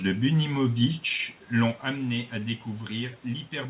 de Bunimovich l'ont amené à découvrir